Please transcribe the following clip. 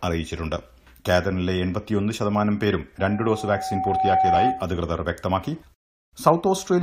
അറിയിച്ചിട്ടുണ്ട് കാതനിലെ എൺപത്തിയൊന്ന് ശതമാനം പേരും രണ്ട് ഡോസ് വാക്സിൻ പൂർത്തിയാക്കിയതായി അധികൃതർ വ്യക്തമാക്കി സൗത്ത് ഓസ്ട്രേലിയയിൽ